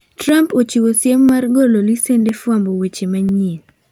Trump ochiwo siem mar golo lesend fwambo weche manyien